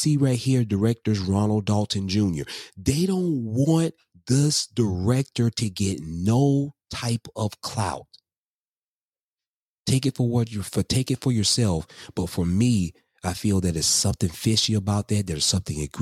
see right here, directors Ronald Dalton Jr., they don't want this director to get no type of clout. Take it for what you're for, take it for yourself. But for me, I feel that it's something fishy about that. There's something